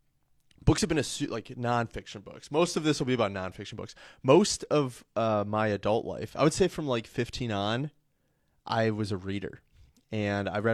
Books have been assu- like nonfiction books. Most of this will be about nonfiction books. Most of uh, my adult life, I would say from like 15 on, I was a reader and I read